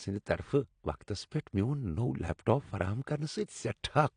سندِ طرفہٕ وقتس پیٹھ میون نووو لیپ ٹاپ فراہم کرنہٕ سۭتۍ سیٹھاہ